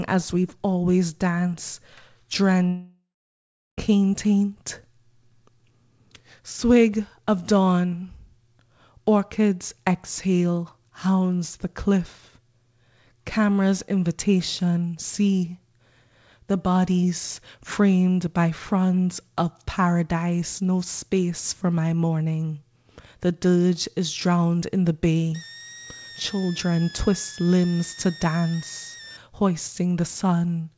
as we've always danced, drenched cane taint? Swig of dawn, orchids exhale, hounds the cliff Camera's invitation, see the bodies framed by fronds of paradise, no space for my mourning. The dirge is drowned in the bay. Children twist limbs to dance, hoisting the sun